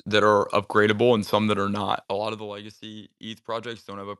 that are upgradable and some that are not. A lot of the legacy ETH projects don't have